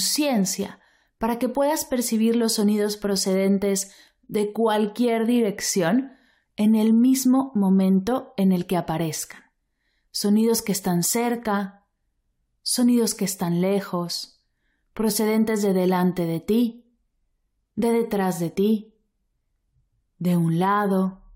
conciencia para que puedas percibir los sonidos procedentes de cualquier dirección en el mismo momento en el que aparezcan. Sonidos que están cerca, sonidos que están lejos, procedentes de delante de ti, de detrás de ti, de un lado,